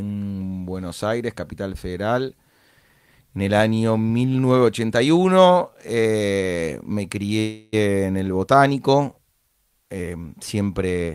en Buenos Aires, capital federal, en el año 1981. Eh, me crié en el botánico, eh, siempre